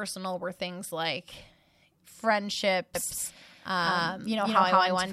personal were things like friendships, um, you know, how I wanted to